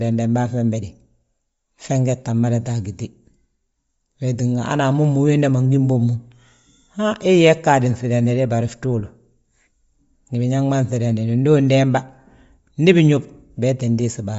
nŧidande bâa fembe de, fe ngetta mada ta agiti. Wee tínga hana a momu wiinda ma ngim bommu, han ii yyaa igaade nŧidande me fduulu. Ngi biñaŋ ma nŧidandini ndu undemba, ndi biñób bii tti diisi